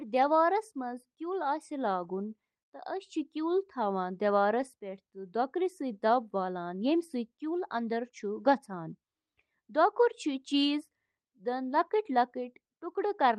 یِم گَرَن سۭتۍ سۭتۍ تجٲرتی ترتیبن